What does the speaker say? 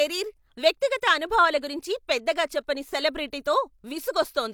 Career, వ్యక్తిగత అనుభవాల గురించి పెద్దగా చెప్పని సెలబ్రిటీతో విసుగొస్తుంది.